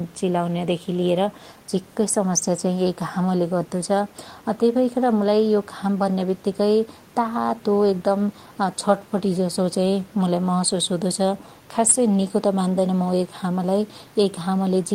चिल्लाउन्या देखि लिएर झिक्कै समस्या चाइ यइ घामले गद्दो छ । त्यइ भैखेर मुलाई यो घाम भन्या बित्तीकै तातो एकदम छटपटी जसो चाइ मुलाई महशुस हुदो छ । खास्सै निको त मान्दैन मु यै घामलाई । यै घामले